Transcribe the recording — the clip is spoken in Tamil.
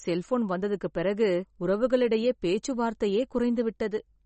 செல்ஃபோன் வந்ததுக்குப் பிறகு உறவுகளிடையே பேச்சுவார்த்தையே குறைந்துவிட்டது.